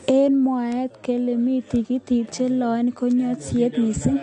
eng mwaet kele mi tikitik cheloen koo kanyoiset missing.